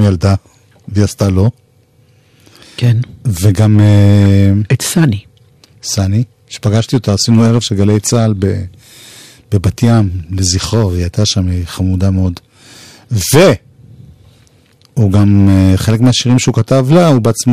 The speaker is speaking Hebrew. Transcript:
ילדה, והיא עשתה לו. כן. וגם... אה, את סני. סני, שפגשתי אותה, עשינו ערב של גלי צה"ל ב... בבת ים, לזכרו, היא הייתה שם, היא חמודה מאוד. ו... הוא גם, אה, חלק מהשירים שהוא כתב לה, הוא בעצמו